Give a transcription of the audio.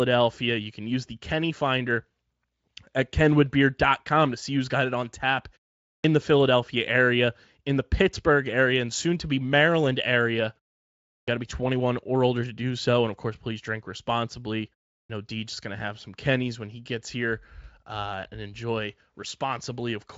Philadelphia. You can use the Kenny Finder at kenwoodbeer.com to see who's got it on tap in the Philadelphia area in the Pittsburgh area and soon to be Maryland area, you got to be 21 or older to do so. And of course, please drink responsibly. I know Deej's going to have some Kenny's when he gets here uh, and enjoy responsibly, of